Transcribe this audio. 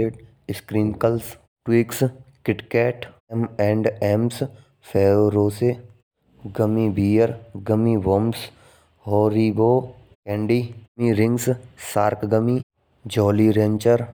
Screen curls. Quicks, Kit Kat and एम्स फिरोज़ gummy bear, gummy worms, ओरिगो candy. Earrings सरकारगमी जोली रेंजर